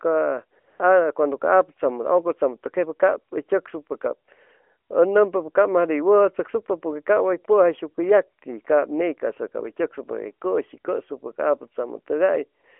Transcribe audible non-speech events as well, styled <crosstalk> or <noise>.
ca <hesitation> aputzamʉ ʉcʉtzamʉtʉg jejpa cap hʉy tzʉcsucpa cap ʉ nʉmpa cap majde hʉy wʉjʉ tzʉcsucpa porque cap way pʉjaishucʉ yacti y cap ney ca'sa cap hʉy tzʉcsucpa cay cʉshi cʉspapʉ ca aputzamʉtʉgais